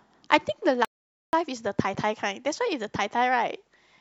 I think the life is the Tai-Tai kind that's why in the Tai-Tai right